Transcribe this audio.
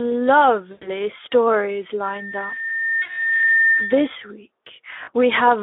lovely stories lined up. This week, we have